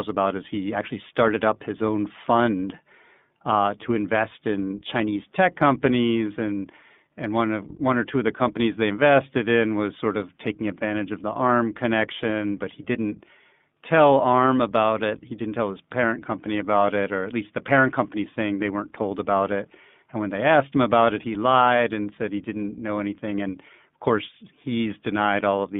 about is he actually started up his own fund uh, to invest in Chinese tech companies and. And one of one or two of the companies they invested in was sort of taking advantage of the ARM connection, but he didn't tell ARM about it. He didn't tell his parent company about it, or at least the parent company saying they weren't told about it. And when they asked him about it, he lied and said he didn't know anything. And of course, he's denied all of the